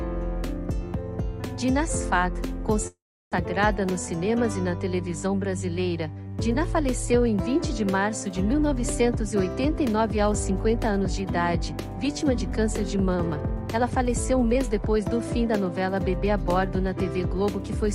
Dinas Fat, consagrada nos cinemas e na televisão brasileira, Dina faleceu em 20 de março de 1989 aos 50 anos de idade, vítima de câncer de mama. Ela faleceu um mês depois do fim da novela Bebê a Bordo na TV Globo, que foi